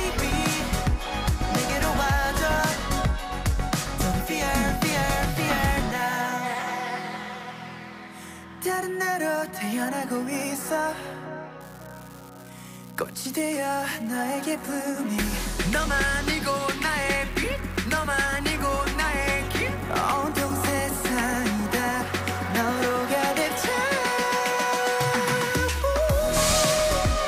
다른 나로 태어나고 있어 꽃이 되어 나에게 품이 너만을